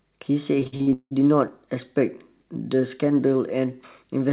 he said he did not expect the scandal and